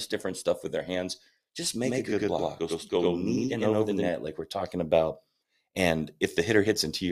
different stuff with their hands. Just make a good block. Go go neat and over the net like we're talking about. And if the hitter hits into your